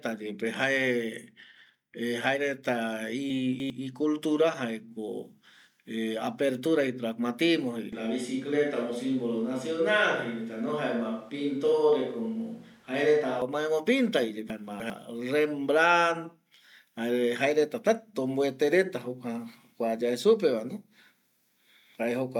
yepe jae jaereta icutura jaeko apertura pragmatismo jeisupava jeireta la bicicleta como simbolo nacional jeiretano jaema jaereta pintore como jaereta omaemo pintaviyepe jaema rembran jaema jaereta täta omboete reta jokua kua yae supevano jae jokua